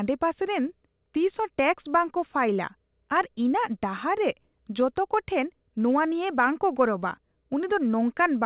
ᱟᱰᱮᱯᱟᱥᱮᱨᱮᱱ ᱛᱤᱥᱦᱚᱸ ᱴᱮᱠᱥ ᱵᱟᱝᱠᱚ ᱯᱷᱟᱭᱤᱞ ᱟ ᱟᱨ ᱤᱧᱟᱜ ᱰᱟᱦᱟᱨᱨᱮ ᱡᱚᱛᱚᱠᱚ ᱴᱷᱮᱱ ᱱᱚᱣᱟ ᱱᱤᱭᱟᱹ ᱵᱟᱝᱠᱚ ᱜᱚᱨᱚᱵᱼᱟ ᱾ ᱩᱱᱤ ᱫᱚ ᱱᱚᱝᱠᱟᱱ